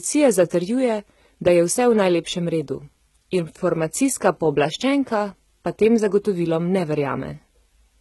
policije zatrjuje, da je vse v najlepšem redu, informacijska pooblaščenka pa tem zagotovilom ne verjame.